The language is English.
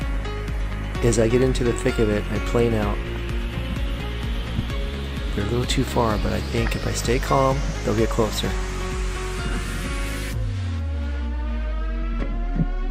As I get into the thick of it, I plane out. They're a little too far, but I think if I stay calm, they'll get closer.